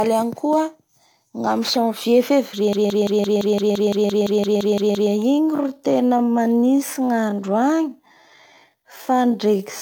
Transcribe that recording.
agny koa ny amin'ny janvier fevrier igny ro tena manintsy ny andro agny fa ndreky zay